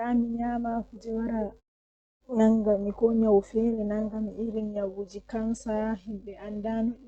no be hawrirta dum nden